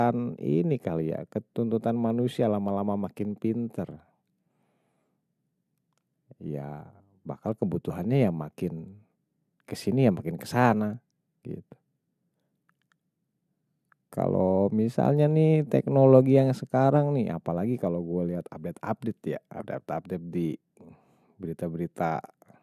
ini kali ya, ketuntutan manusia lama-lama makin pinter, ya bakal kebutuhannya makin kesini, makin kesana. Kalau misalnya nih teknologi yang sekarang nih, apalagi kalau gue lihat update update ya, update-update di berita berita